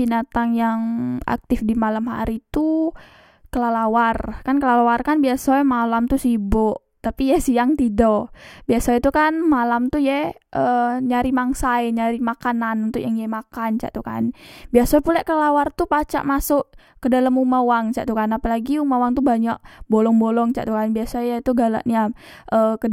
binatang yang aktif di malam hari tu kelelawar kan kelelawar kan biaso e malam tu sibok tapi ye siang tido biasoe tu kan malam tu ye nyari mangsa e nyari makanan ontok ye makan cak tu kan biaso pulek kelelawar tu pacak masok kedalam ruma wang cak tu kan apelagi rumah wang tu banyak bolong bolong cak tu kan biaso e ye tu galak nian e ke